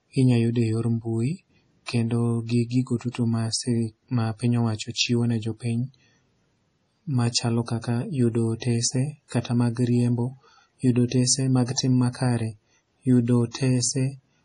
inya yud e yor mbui kendo gi gigo duto ma piny owacho chiwo ne jo piny machalo kaka yudo otese kata mag riembo, yudo otese mag tim makare. Yudo otese